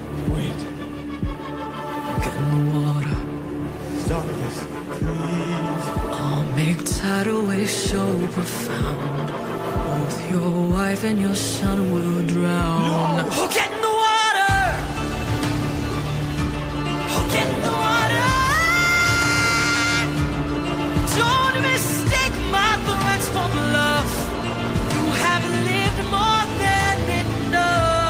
Wait. Get in the water. Stop this, please. I'll make tidal waves so profound. Both your wife and your son will drown. No. Okay!